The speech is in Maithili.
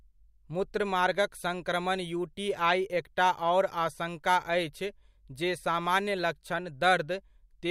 मूत्रमार्गक संक्रमण यू.टी.आइ. एकटा आओर आशङ्का अछि जे सामान्य लक्षण, दर्द,